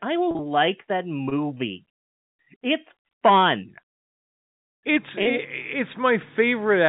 I like that movie. It's fun. It's it, it's my favorite